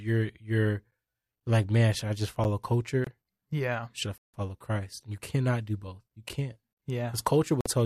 you're you're like, man, should I just follow culture? Yeah. Should I follow Christ? You cannot do both. You can't. Yeah. Because culture will tell